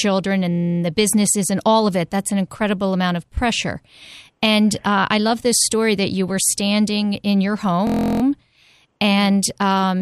children and the businesses and all of it, that's an incredible amount of pressure. And uh, I love this story that you were standing in your home, and um,